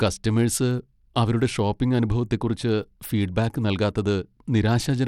Customers അവരുടെ shopping അനുഭവത്തെക്കുറിച്ച് feedback നൽകാത്തത് നിരാശാജനകമാണ്.